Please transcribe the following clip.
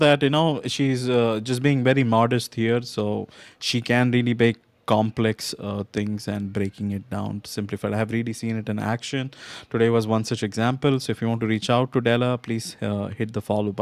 that you know she's uh, just being very modest here, so she can really bake complex uh, things and breaking it down simplified. I have really seen it in action. Today was one such example. So if you want to reach out to Dela, please uh, hit the follow